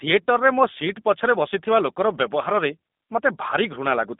ଥିଏଟରରେ ମୋ' ସି'ଟ୍ ପଛରେ ବସିଥିବା ଲୋକର ବ୍ୟବହାରରେ ମତେ ଭାରି ଘୃଣା ଲାଗୁଥିଲା